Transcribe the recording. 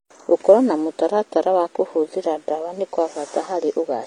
Gũkorũo na mũtaratara wa kũhũthĩra ndawa nĩ kwa bata harĩ